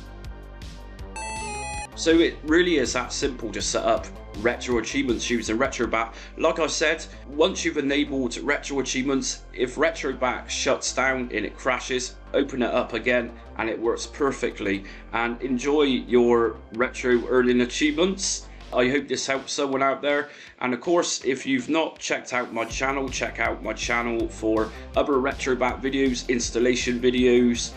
so it really is that simple to set up retro achievements using RetroBat. Like I said, once you've enabled retro achievements, if RetroBat shuts down and it crashes, open it up again and it works perfectly. And enjoy your retro earning achievements. I hope this helps someone out there. And of course, if you've not checked out my channel, check out my channel for other RetroBat videos, installation videos,